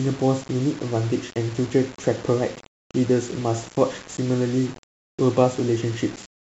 Singapore's unique advantage and future tripartite leaders must forge similarly robust relationships